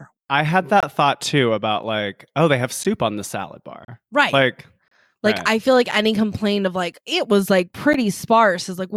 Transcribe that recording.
I had that thought too about like, oh, they have soup on the salad bar. Right. Like like right. I feel like any complaint of like it was like pretty sparse is like, well,